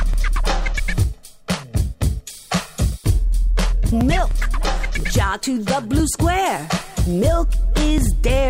Milk. Jar to the blue square. Milk is dairy.